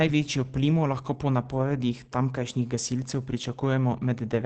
Največjo plimo lahko po napovedih tamkajšnjih gasilcev pričakujemo med